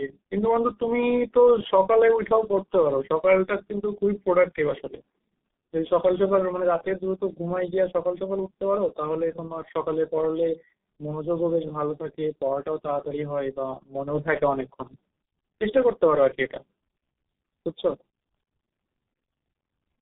কিন্তু বন্ধু তুমি তো সকালে উঠাও পড়তে পারো সকালটা কিন্তু খুবই প্রোডাক্টিভ আসলে যদি সকাল সকাল মানে রাতে দ্রুত ঘুমায় গিয়া সকাল সকাল উঠতে পারো তাহলে তোমার সকালে পড়লে মনোযোগও বেশ ভালো থাকে পড়াটাও তাড়াতাড়ি হয় বা মনেও থাকে অনেকক্ষণ চেষ্টা করতে পারো আর কি এটা বুঝছো